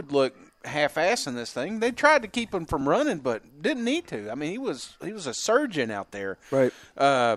would look half-ass in this thing. They tried to keep him from running, but didn't need to. I mean, he was he was a surgeon out there. Right. Uh,